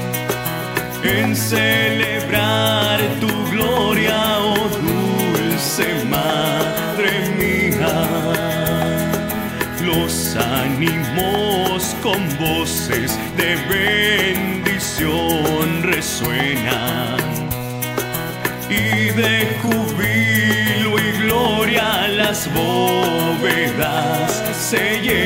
en celebrar tu gloria, oh dulce madre mía. Los ánimos con voces de bendición resuenan y de las bóvedas se